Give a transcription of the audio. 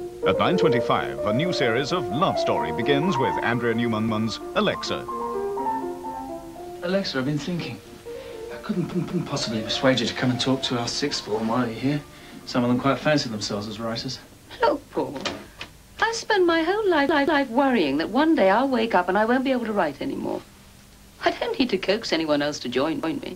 At 9.25, a new series of Love Story begins with Andrea Newman's Alexa. Alexa, I've been thinking. I couldn't possibly persuade you to come and talk to our sixth form while you're here. Some of them quite fancy themselves as writers. Hello, oh, Paul. I spend my whole life worrying that one day I'll wake up and I won't be able to write anymore. I don't need to coax anyone else to join me.